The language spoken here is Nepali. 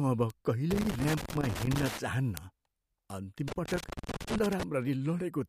अब कहिल्यै ऱ्याम्पमा हिँड्न चाहन्नँ। अन्तिम पटक नराम्ररी लडेको